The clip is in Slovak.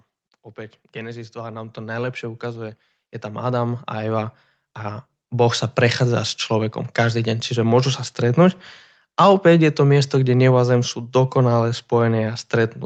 Opäť Genesis 2 nám to najlepšie ukazuje. Je tam Adam a Eva a Boh sa prechádza s človekom každý deň, čiže môžu sa stretnúť. A opäť je to miesto, kde nebo a zem sú dokonale spojené a stretnuté.